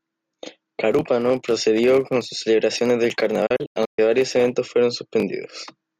Carúpano procedió con sus celebraciones del carnaval aunque varios eventos fueron suspendidos.